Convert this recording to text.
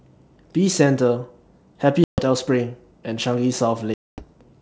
Peace Centre Happy Hotel SPRING and Changi South Lane